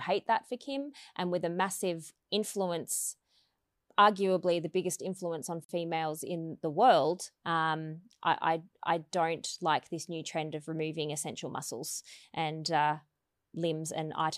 hate that for Kim. And with a massive influence, arguably the biggest influence on females in the world, um, I, I, I don't like this new trend of removing essential muscles and. Uh, limbs and items